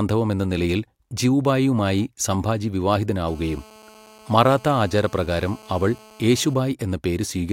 രാഷ്ട്രീയബാന്ധവമെന്നനിലയിൽ ജിവുബായിയുമായി സംഭാജി വിവാഹിതനാവുകയും, മറാത്താ ആചാരപ്രകാരം അവൾ യേശുബായ് എന്ന പേര്